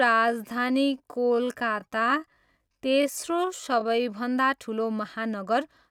राजधानी कोलकाता, तेस्रो सबैभन्दा ठुलो महानगर